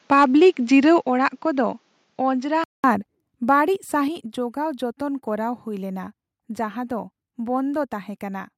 Public ᱡᱤᱨᱟᱹᱣ ᱚᱲᱟᱜ ᱠᱚᱫᱚ ᱚᱸᱡᱽᱨᱟ ᱟᱨ ᱵᱟᱹᱲᱤᱡ ᱥᱟᱹᱦᱤᱡ ᱡᱚᱜᱟᱣ ᱡᱚᱛᱚᱱ ᱠᱚᱨᱟᱣ ᱦᱩᱭᱞᱮᱱᱟ, ᱡᱟᱦᱟᱸ ᱫᱚ ᱵᱚᱱᱫᱚ ᱛᱟᱦᱮᱸ ᱠᱟᱱᱟ ᱾